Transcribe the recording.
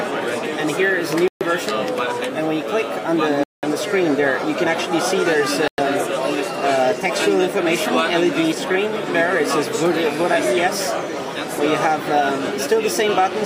and here is a new version. And when you click on the on the screen there, you can actually see there's uh, uh, textual information, LED screen there. It says Buddha yes. Where you have um, still the same buttons